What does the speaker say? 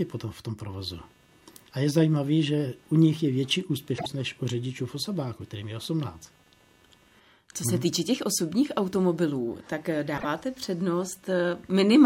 potom v tom provozu. A je zajímavé, že u nich je větší úspěšnost než u řidičů v osobáku, kterým je 18. Co se hmm. týče těch osobních automobilů, tak eh, dáváte přednost eh, minimálně